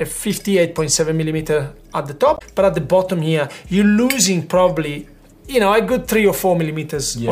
a 58.7 millimeter at the top, but at the bottom here, you're losing probably you know, a good three or four millimeters yeah.